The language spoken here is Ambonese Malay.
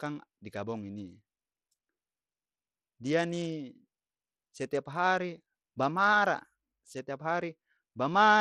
kang di kabong ini. Dia ni setiap hari bamarah,